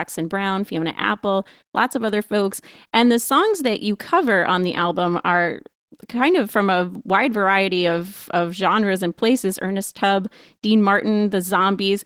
Jackson Browne, Fiona Apple, lots of other folks. And the songs that you cover on the album are kind of from a wide variety of, of genres and places Ernest Tubb, Dean Martin, The Zombies.